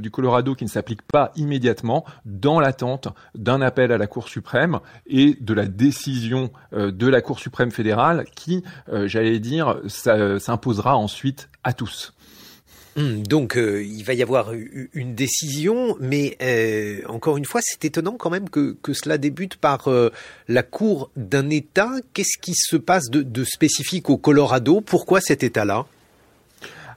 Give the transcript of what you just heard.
du Colorado qui ne s'applique pas immédiatement dans l'attente d'un appel à la Cour suprême et de la décision de la Cour suprême fédérale qui, j'allais dire, s'imposera ensuite à tous. Hmm, donc euh, il va y avoir une décision, mais euh, encore une fois, c'est étonnant quand même que, que cela débute par euh, la cour d'un État. Qu'est-ce qui se passe de, de spécifique au Colorado Pourquoi cet État-là